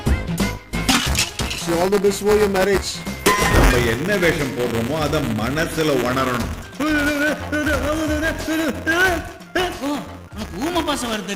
all the best for your marriage நம்ம என்ன வேஷம் போடுறோமோ அதை மனசுல உணரணும் ஊம பாசம் வர